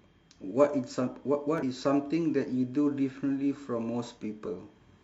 what is some~ what what is something that you do differently from most people